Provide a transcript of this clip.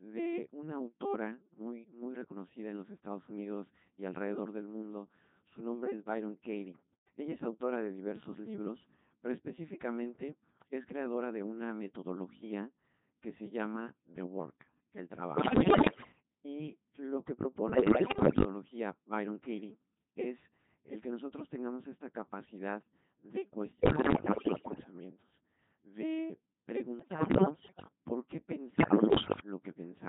de una autora muy, muy reconocida en los Estados Unidos y alrededor del mundo. Su nombre es Byron Katie. Ella es autora de diversos libros, pero específicamente es creadora de una metodología que se llama The Work, el trabajo. Y lo que propone en esta metodología Byron Katie es el que nosotros tengamos esta capacidad de cuestionar nuestros pensamientos, de preguntarnos por qué pensamos lo que pensamos,